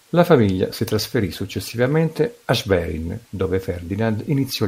La famiglia si trasferì successivamente a Schwerin, dove Ferdinand iniziò